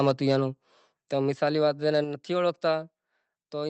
میں میہا بیہا بدہا ئی ہوکے گیا۔ تو ہئی حساب کتاب تو اینے